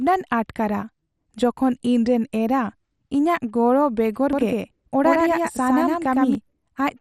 ᱟᱴᱠᱟᱨᱟ ᱡᱚᱠᱷᱚᱱ ᱤᱧᱨᱮᱱ ᱮᱨᱟ ᱤᱧᱟᱹᱜ ᱜᱚᱲᱚ ᱵᱮᱜᱚᱨ ᱜᱮ ᱚᱲᱟᱜ ᱨᱮᱭᱟᱜ ᱥᱟᱱᱟᱢ ᱠᱟᱹᱢᱤ ᱟᱡ